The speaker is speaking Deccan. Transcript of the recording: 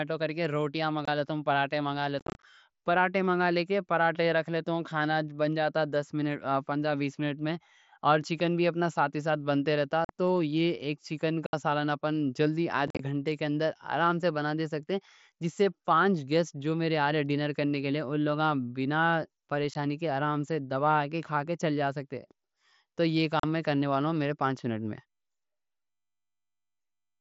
کر کے روٹیاں منگا لیتا ہوں، پراٹھے منگا لیتا ہوں، پراٹھے منگا لے کے پراٹھے رکھ لیتا ہوں کھانا بن جاتا دس منٹ پندرہ بیس منٹ میں، اور چکن بھی اپنا ساتھ ساتھ بنتے رہتا تو یہ ایک چکن کا سالنا پن جلدی آدھے گھنٹے کے اندر آرام سے بنا دے سکتے ہیں، جس سے پانچ گیسٹ جو میرے آ رہے ڈنر کرنے کے لیے ان لوگاں بینا پریشانی کے آرام سے دبا کے کھا کے چل جا سکتے ہیں تو یہ کام میں کرنے والا ہوں، میرے پانچ منٹ میں